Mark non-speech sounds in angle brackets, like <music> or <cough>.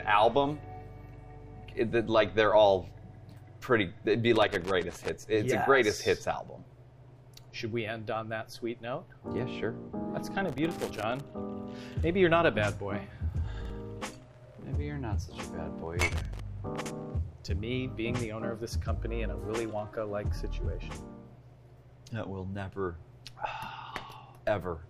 album, it, it, like they're all pretty. It'd be like a greatest hits. It's yes. a greatest hits album. Should we end on that sweet note? Yeah, sure. That's kind of beautiful, John. Maybe you're not a bad boy. Maybe you're not such a bad boy either to me being the owner of this company in a Willy Wonka like situation. That will never, <sighs> ever